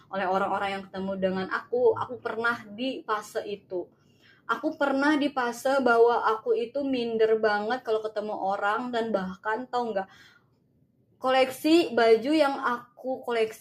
oleh orang-orang yang ketemu dengan aku, aku pernah di fase itu. Aku pernah di fase bahwa aku itu minder banget kalau ketemu orang dan bahkan tau nggak koleksi baju yang aku koleksi